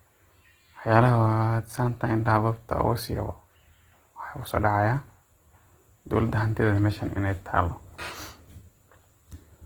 wax yaabaha markaan indaha wab kusiiyo waxaa igu soo dacaaya dowlada hantideeda meeshan inaay taalo,